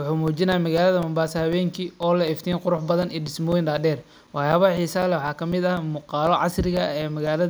wuxu mujinaya magalada mombassa hawenki o leh ifti qurux badan iyo dismoyin dader, wax yabaxa xiisaha leh waxa kamid ah muqaalo casri ah ee magalada